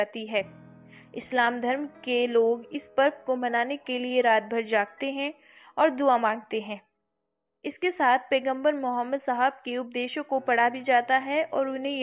जाती है इस्लाम धर्म के लोग इस पर्व को मनाने के लिए रात भर जागते हैं और दुआ मांगते हैं इसके साथ पैगंबर मोहम्मद साहब के उपदेशों को पढ़ा भी जाता है और उन्हें